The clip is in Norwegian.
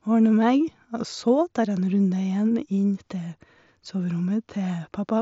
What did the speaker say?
Ordner meg, og så tar jeg en runde igjen inn til soverommet til pappaen.